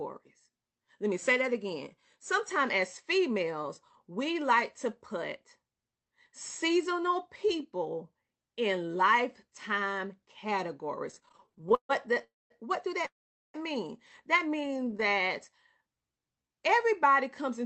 categories. Let me say that again. Sometimes as females, we like to put seasonal people in lifetime categories. What the, what do that mean? That means that everybody comes